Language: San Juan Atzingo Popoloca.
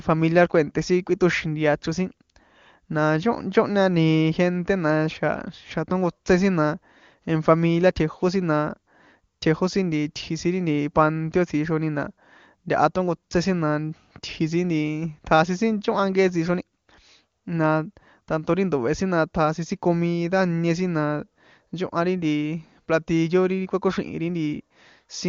familiar kue̱nté sin kuítoxin ntia ichro sin na nchóhña gente na na̱xa̱ xa tónkotse sin na en familia tjejó sin na tjejó sin tji sin ri panteón tsixroni na ntaha tónkotse sin na itji̱ sin nti tjasin sin nchóhan nkehe tsixroni na tanto ri ndoe̱ sin na tjasin sin comida ijnie sin na nchóhan ri platillo ri kuékoxrihi̱ ri sin